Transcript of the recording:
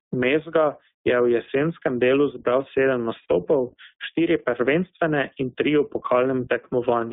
Mezga je v jesenskem delu zbral sedem nastopov, štiri prvenstvene in tri v pokalnem tekmovanju.